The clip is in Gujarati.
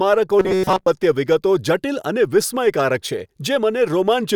સ્મારકોની સ્થાપત્ય વિગતો જટિલ અને વિસ્મયકારક છે, જે મને રોમાંચિત